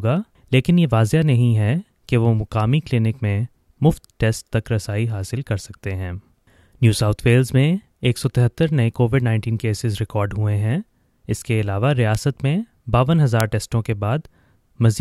ہوگا لیکن یہ واضح نہیں ہے کہ وہ مقامی کلینک میں مفت ٹیسٹ تک رسائی حاصل کر سکتے ہیں نیو ساؤتھ ویلز میں ایک سو تہتر نئے کووڈ نائنٹین کیسز ریکارڈ ہوئے ہیں اس کے علاوہ ریاست میں باون ہزار ٹیسٹوں کے بعد